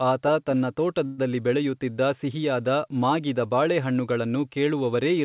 ಆತ ತನ್ನ ತೋಟದಲ್ಲಿ ಬೆಳೆಯುತ್ತಿದ್ದ ಸಿಹಿಯಾದ, ಮಾಗಿದ ಬಾಳೆಹಣ್ಣುಗಳನ್ನು ಕೇಳುವವರೇ